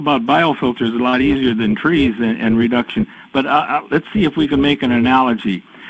about biofilters a lot easier than trees and, and reduction, but uh, uh, let's see if we can make an analogy.